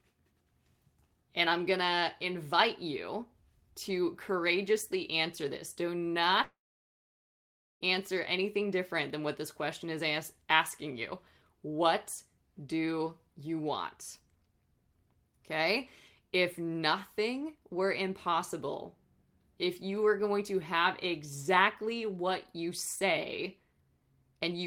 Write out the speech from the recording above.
and I'm going to invite you to courageously answer this. Do not answer anything different than what this question is as- asking you. What do you want? Okay? If nothing were impossible, if you were going to have exactly what you say, and you